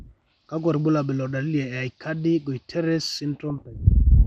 kakwa irbulabol o dalili e Aicardi Goutieres syndrome type 4?